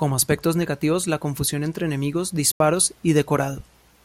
Como aspectos negativos la confusión entre enemigos, disparos y decorado.